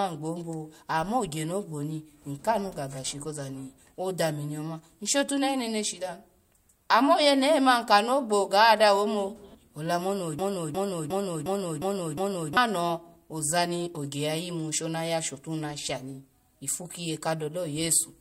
ma ny gbo mo amo gya no gbani ny kanu ga gashi koza no da mi niyo ma ny shotunehe neneshi danu, amaoyene oye ma kono gbo oga oya dawo oh bo, olamu ni wo nanoho ozani ogya yayimu shona ya shotu na shani yifu kiye kadole oyesu